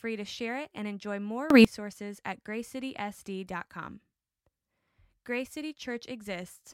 free to share it and enjoy more resources at gracecitysd.com. Grace City Church exists